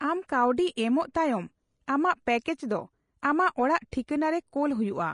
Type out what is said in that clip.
ᱟᱢ ᱠᱟᱹᱣᱰᱤ ᱮᱢᱚᱜ ᱛᱟᱭᱚᱢ, ᱟᱢᱟᱜ ᱯᱮᱠᱮᱡ ᱫᱚ ᱟᱢᱟᱜ ᱚᱲᱟᱜ ᱴᱷᱤᱠᱟᱹᱱᱟ ᱨᱮ ᱠᱳᱞ ᱦᱩᱭᱩᱜᱼᱟ